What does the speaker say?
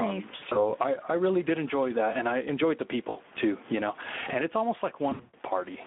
nice. um, so I, I really did enjoy that. And I enjoyed the people too, you know, and it's almost like one big party,